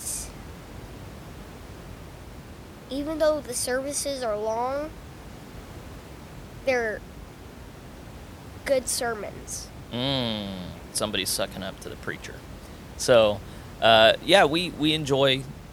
even though the services are long, they're good sermons. Mm, somebody's sucking up to the preacher. So, uh, yeah, we we enjoy